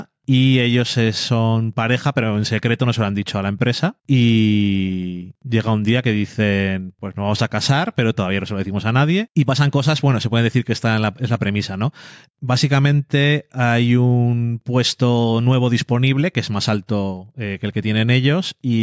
Y ellos son pareja, pero en secreto no se lo han dicho a la empresa. Y llega un día que dicen, pues nos vamos a casar, pero todavía no se lo decimos a nadie. Y pasan cosas, bueno, se puede decir que está es la premisa, ¿no? Básicamente hay un puesto nuevo disponible que es más alto eh, que el que tienen ellos